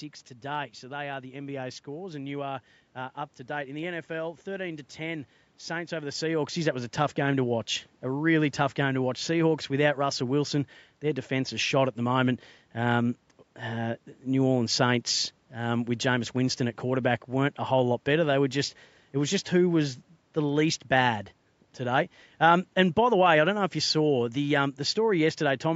today. So they are the NBA scores, and you are uh, up to date in the NFL 13 to 10 Saints over the Seahawks. Geez, that was a tough game to watch. A really tough game to watch. Seahawks without Russell Wilson, their defense is shot at the moment. Um, uh, New Orleans Saints um, with Jameis Winston at quarterback weren't a whole lot better. They were just it was just who was the least bad today. Um, and by the way, I don't know if you saw the um, the story yesterday. Tom